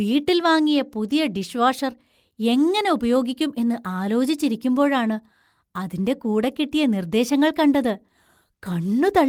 വീട്ടില്‍ വാങ്ങിയ പുതിയ ഡിഷ്‌ വാഷര്‍ എങ്ങനെ ഉപയോഗിക്കും എന്ന് ആലോചിച്ചിരിക്കുമ്പോഴാണ് അതിൻ്റെ കൂടെ കിട്ടിയ നിർദേശങ്ങൾ കണ്ടത്; കണ്ണു